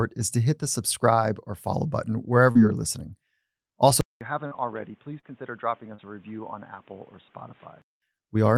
is to hit the subscribe or follow button wherever you're listening. Also, if you haven't already, please consider dropping us a review on Apple or Spotify. We are